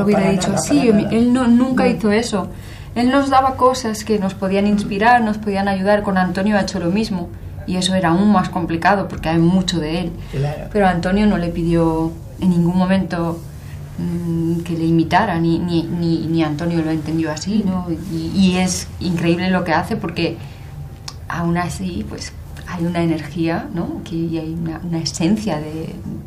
hubiera dicho así, él no, nunca hizo eso. Él nos daba cosas que nos podían inspirar, nos podían ayudar. Con Antonio ha hecho lo mismo y eso era aún más complicado porque hay mucho de él. Pero Antonio no le pidió en ningún momento mm, que le imitara, ni, Antonio lo entendió así, Y, es increíble lo que hace porque aún así, pues hay una energía, ¿no? y hay una, esencia de,